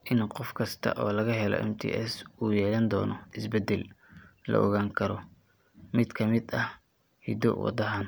in qof kasta oo laga helo MTS uu yeelan doono isbeddel la ogaan karo mid ka mid ah hiddo-wadahan.